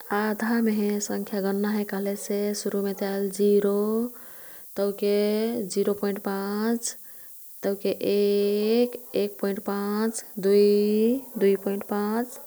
आधा मेहे संख्या गन्ना हे कह्लेसे सुरुमेते आइल जिरो तौके जिरो दसमलब पाँच, तौके एक, एक दसमलब पाँच दुई, दुई दसमलब पाँच,